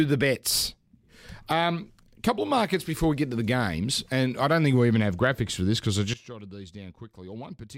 the bets. Um, couple of markets before we get to the games, and I don't think we even have graphics for this because I just jotted these down quickly. On one particular